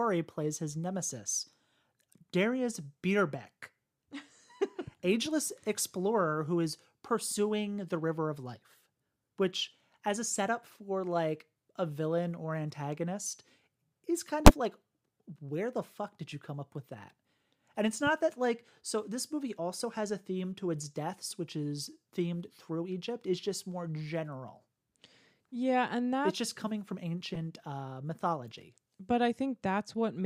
plays his nemesis, Darius Biederbeck ageless explorer who is pursuing the river of life, which, as a setup for like a villain or antagonist, is kind of like, where the fuck did you come up with that? And it's not that like so this movie also has a theme to its deaths, which is themed through Egypt. is just more general. Yeah, and that it's just coming from ancient uh, mythology. But I think that's what